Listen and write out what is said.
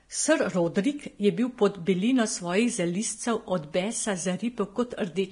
Ser Rodrik je bil pod belino svojih zalizcev od besa zaripel kot rdeča